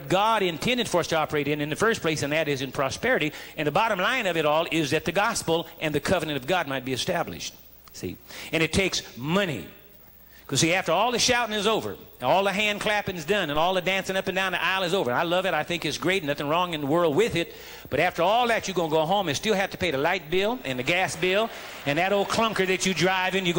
God intended for us to operate in in the first place, and that is in prosperity. And the bottom line of it all is that the gospel and the covenant of God might be established. See? And it takes money. Because, see, after all the shouting is over, all the hand clapping is done, and all the dancing up and down the aisle is over, I love it. I think it's great. Nothing wrong in the world with it. But after all that, you're going to go home and still have to pay the light bill and the gas bill and that old clunker that you are driving, You're